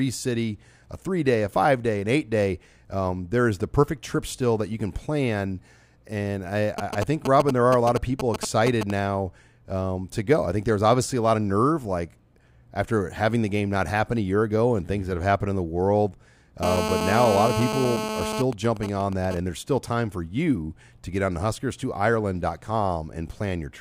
city, a three day, a five day, an eight day. Um, there is the perfect trip still that you can plan. And I, I think, Robin, there are a lot of people excited now um, to go. I think there's obviously a lot of nerve, like after having the game not happen a year ago and things that have happened in the world. Um, but now a lot of people are still jumping on that, and there's still time for you to get on the Huskers to Ireland.com and plan your